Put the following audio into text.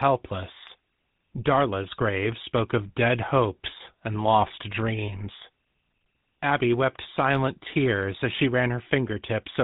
helpless. Darla's grave spoke of dead hopes and lost dreams. Abbey wept silent tears as she ran her fingertips